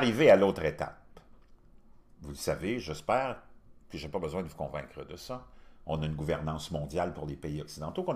arriver à l'autre étape. Vous le savez, j'espère, puis je n'ai pas besoin de vous convaincre de ça. On a une gouvernance mondiale pour les pays occidentaux qu'on